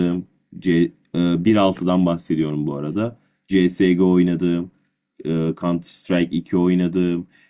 C, e, 1.6'dan bahsediyorum bu arada. CSGO oynadım, e, Counter Strike 2 oynadım.